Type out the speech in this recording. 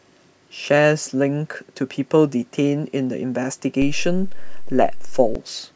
shares linked to people detained in the investigation led falls